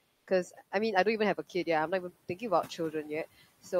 cause I mean I don't even have a kid ya I'm not even thinking about children yet